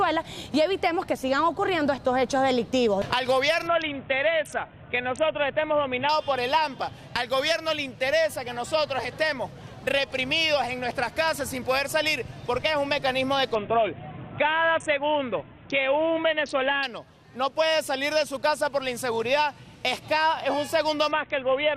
y evitemos que sigan ocurriendo estos hechos delictivos. Al gobierno le interesa que nosotros estemos dominados por el AMPA. Al gobierno le interesa que nosotros estemos reprimidos en nuestras casas sin poder salir porque es un mecanismo de control. Cada segundo que un venezolano no puede salir de su casa por la inseguridad es, un segundo más que el gobierno